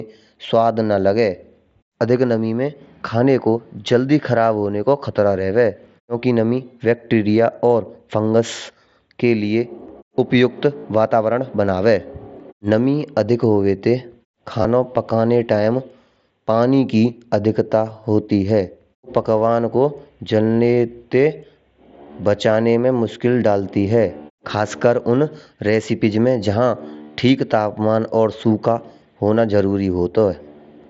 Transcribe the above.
स्वाद ना लगे। अधिक नमी में खाने को जल्दी खराब होने को खतरा रहवे है। ओउ की नमी बैक्टीरिया और फंगस के लिए उपयुक्त वातावरण बनावे। नमी अधिक होने पर खाना पकाने टाइम पानी की अधिकता होती है। पकवान को जलने से बचाने में मुश्किल डालती है। खासकर उन रेसिपीज में जहां ठीक तापमान और सूखा होना जरूरी होतो है।